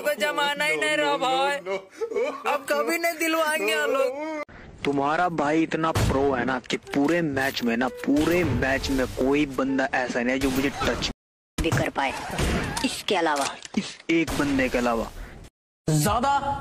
कोई जमाना ही नहीं रहा भाई अब कभी नहीं दिलवाएंगे हम लोग तुम्हारा भाई इतना प्रो है ना कि पूरे मैच में ना पूरे मैच में कोई बंदा ऐसा नहीं है जो मुझे टच भी कर पाए इसके अलावा इस एक बंदे के अलावा ज्यादा